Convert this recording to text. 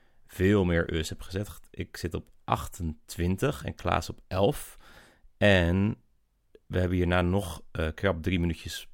veel meer us heb gezegd. Ik zit op 28 en Klaas op 11. En we hebben hierna nog eh, krap drie minuutjes